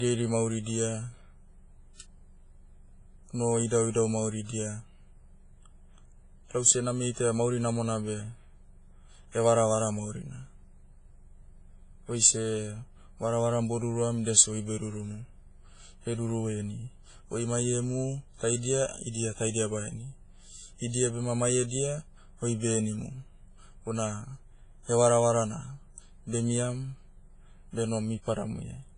heirieiri mauridia, noho idauidau mauridia. Lause name itaia mauri namona beh, hevaravara maurina. Oise, varavaram boduruam dia seh oi bedurumum. Heduru heni. Oi mai emu, taidia, idia taidia baheni. Idia bema mai edia, oi behenimum. Bona, hevaravara na, bemiam, benom mi padamuia.